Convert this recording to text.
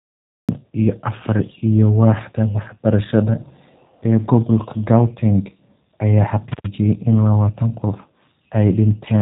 iyo afaar iyo waaxda waxbarashada ee gobolka Gauteng ayaa xaqiijiyay in lawatan qof ay dhinteen.